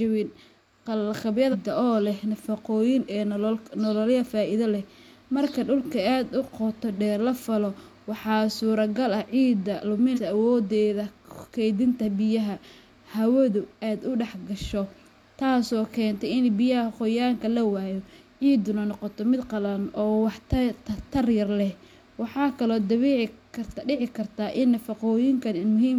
jabin qalaqabyada cidda oo leh naafaqooyin nololya faaida leh ,marka dhulka aad u qoota dheer la falo ,waxaa suura gal ah cidda limineysa awoddeda keydinta biyaha ,hawadu aad u dha gasho tasoo keento ini biyaha qoyaanka la waayo cidduna noqoto mid qallalan oo waxtar yar leh . Waxaa kale oo dabiici ,dhici karta in nafaqooyin muhimka